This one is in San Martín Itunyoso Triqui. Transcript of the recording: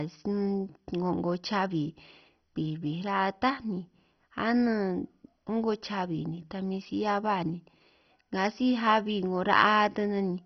'ngo 'ngo chabi, bij bij ra'a ta ni anan 'ngo chabi ni ta min si 'hia ba ni, nga síj abi 'ngo ra'a ta ni